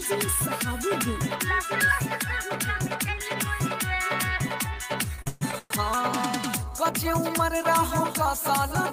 थी उम्र रहो कसल